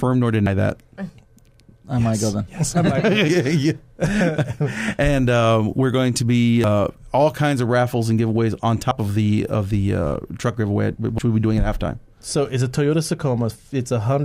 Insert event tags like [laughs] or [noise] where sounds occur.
nor deny that. [laughs] I yes, might go then. Yes, I might. yeah, yeah. and um, we're going to be uh, all kinds of raffles and giveaways on top of the of the uh, truck giveaway, which we'll be doing at halftime. So it's a Toyota Tacoma. It's a hundred